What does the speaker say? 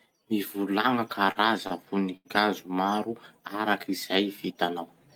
Mivolagna karaza voninkazo maro arak'izay vitanao.